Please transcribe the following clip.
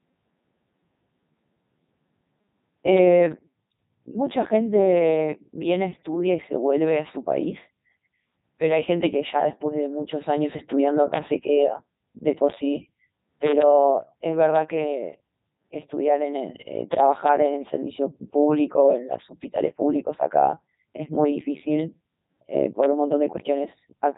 Eh, mucha gente viene, estudia y se vuelve a su país pero hay gente que ya después de muchos años estudiando acá se queda de por sí. Pero es verdad que estudiar en el- eh, trabajar en el servicio público, en los hospitales públicos acá, es muy difícil eh, por un montón de cuestiones